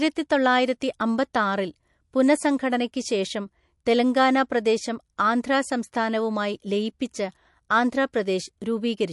ആയിരത്തിതൊള്ളായിരത്തിഅമ്പത്താറില്‍ പുനഃസംഘടനയ്ക്ക് ശേഷം, തെലങ്കാന പ്രദേശം ആന്ധ്രാ സംസ്ഥാനവുമായി ലയിപ്പിച്ച് ആന്ധ്രാപ്രദേശ് രൂപീകരിച്ചു.